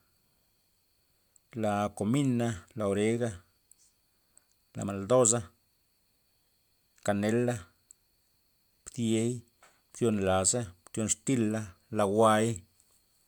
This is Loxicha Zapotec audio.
la komina', la orega' la maradoza', kanela bdiey zyon laza, zyon xtila, la jwa'y.